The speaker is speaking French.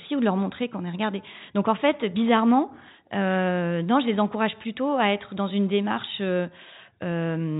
aussi ou de leur montrer qu'on est regardé. Donc en fait, bizarrement, non, je les encourage plutôt à être dans une démarche